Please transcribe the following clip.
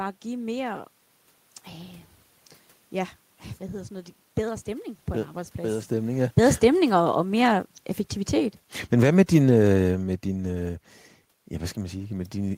bare give mere... Øh, ja, hvad hedder sådan noget, bedre stemning på en arbejdsplads. Bedre stemning, ja. Bedre stemning og, og mere effektivitet. Men hvad med din, øh, med din øh, ja, hvad skal man sige, med din